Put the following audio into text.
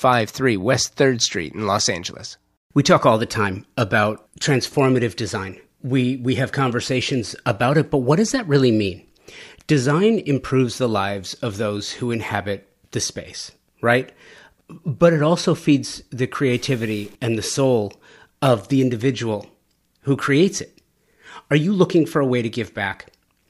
West 3rd Street in Los Angeles. We talk all the time about transformative design. We, we have conversations about it, but what does that really mean? Design improves the lives of those who inhabit the space, right? But it also feeds the creativity and the soul of the individual who creates it. Are you looking for a way to give back?